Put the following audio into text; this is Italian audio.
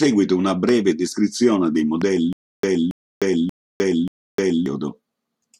seguito una breve descrizione dei modelli periodo.